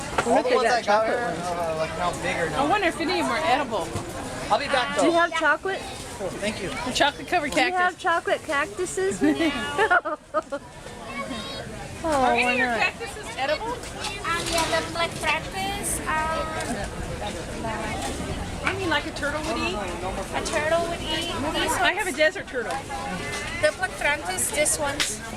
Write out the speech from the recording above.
Look at that chocolate here, uh, like I wonder if any of them are edible. I'll be back uh, though. Do you have chocolate? Oh, thank you. A chocolate covered cactus. Do you have chocolate cactuses? no. oh, are any of your cactuses edible? Um, yeah, the black crab mean like a turtle would eat? A turtle would eat these ones. I have a desert turtle. The placrantes, this one's.